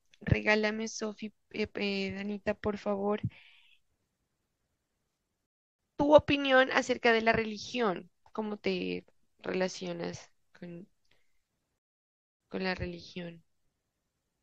regálame, Sofi, eh, eh, Danita, por favor, tu opinión acerca de la religión. ¿Cómo te relacionas con, con la religión?